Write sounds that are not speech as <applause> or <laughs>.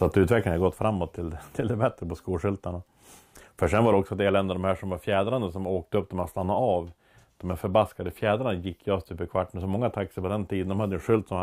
att utvecklingen har gått framåt till, <laughs> till det bättre på skoskyltarna. För sen var det också ett elände, de här som var fjädrarna som åkte upp De man stannade av. De här förbaskade fjädrarna gick jag typ i kvarten. Så många taxi på den tiden, de hade en skylt som